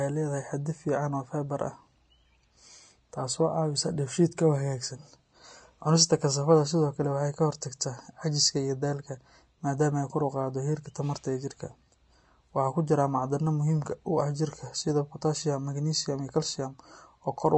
ay leedahay xaddi fiican oo fiber ah, taasoo caawisa dheefshiidka oo hagaagsan. Cunista kasafada sidoo kale waxay ka hortagtaa caajiska iyo daalka maadaama ay kor u qaaddo heerka tamarta ee jirka. Waxaa ku jira macdanaha muhiimka u ah jirka sida potassium, magnesium iyo calcium oo kor